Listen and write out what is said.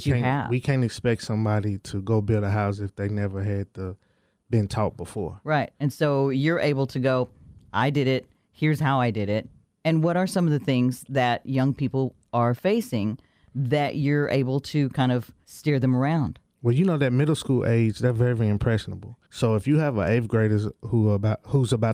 we you have. We can't expect somebody to go build a house if they never had the been taught before. Right. And so you're able to go, I did it. Here's how I did it. And what are some of the things that young people are facing that you're able to kind of steer them around? Well, you know that middle school age, they're very impressionable. So if you have an eighth grader who about who's about